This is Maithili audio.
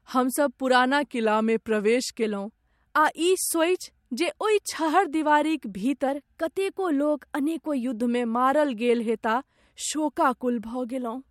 हम सभ 'पुरना किला'मे प्रवेश कएलहुँ आ ई सोचि जे ओहि छहरदीवारीक भीतर कतेको लोक अनेको युद्धमे मारल गेल होयताह, शोकाकुल भऽ गेलहुँ।